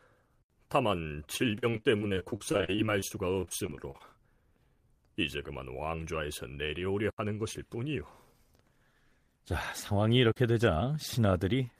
다만 질병 때문에 국사에 임할 수가 없으므로 이제 그만 왕좌에서 내려오려 하는 것일 뿐이요. 자, 상황이 이렇게 되자 신하들이